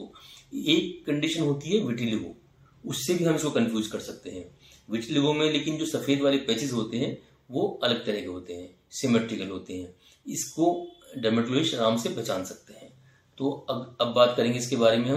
एक कंडीशन होती है विटिलिगो उससे भी हम इसको कन्फ्यूज कर सकते हैं विटिलिगो में लेकिन जो सफ़ेद वाले पैचेज होते हैं वो अलग तरह के होते हैं सिमेट्रिकल होते हैं इसको डर्मेटोलॉजिस्ट आराम से पहचान सकते हैं तो अब अब बात करेंगे इसके बारे में